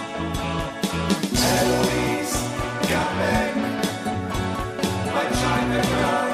Eloise, come back.